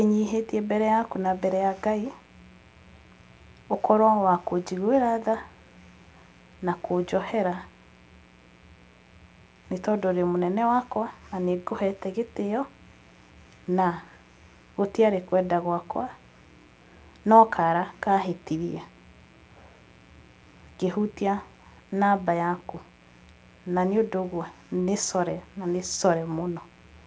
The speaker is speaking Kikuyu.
ndĩnyihĩtie mbere yaku na mbere ya Ngai, ũkorwo wa kũnjiguĩra thaa na kũnjohera. Nĩ tondũ ũrĩ o mũnene wakwa na nĩ ngũhete gĩtĩo na gũtiarĩ kwenda gwakwa, no kara kahĩtirie ngĩhutia namba yaku. Na nĩ ũndũ ũguo nĩ sorry na nĩ sorry mũno...